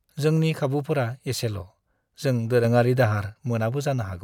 जोंनि खाबुफोरा एसेल'! जों दोरोङारि दाहार मोनाबो जानो हागौ।